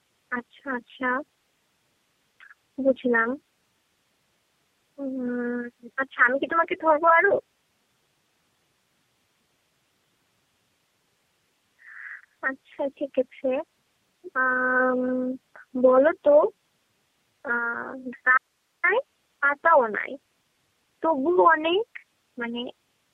আচ্ছা আচ্ছা বুঝলাম উম আচ্ছা আমি কি তোমাকে ধরবো আরো আচ্ছা ঠিক আছে আম বলো তো আহ গাছ নাই পাতাও নাই তবু অনেক মানে